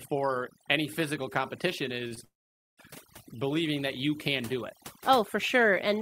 before any physical competition is believing that you can do it Oh, for sure. And